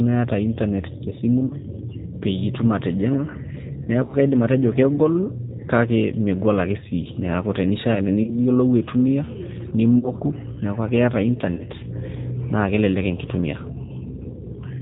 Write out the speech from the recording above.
naa iyata internet tesimu peyie itum atijing'a. Neeku kaidim atejo kegol kake megol ake sii, neeku teniyieu niyiolou aitumia nimoku neeku ake iyata internet naa kelelek enkitumiata.